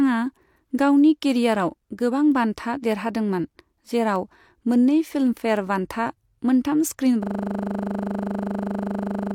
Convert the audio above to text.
गावनि केरियाराव गोबां बान्था देरहादोंमोन, जेराव मोन्नै फिल्मफेयार बान्था, मोनथाम स्क्रिन बान्था